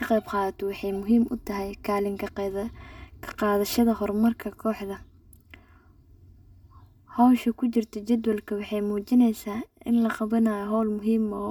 qeyb qaadato waxay muhiim u tahay kalin ka qeybqadashada hormarka kooxda. Howsha kujirta jadwalka waxey muujineysa in laqabanayo howl muhiim ah